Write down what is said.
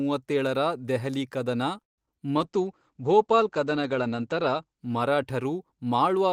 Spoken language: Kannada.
ಮೂವತ್ತೇಳರ ದೆಹಲಿ ಕದನ ಮತ್ತು ಭೋಪಾಲ್ ಕದನಗಳ ನಂತರ, ಮರಾಠರು, ಮಾಳ್ವಾವನ್ನು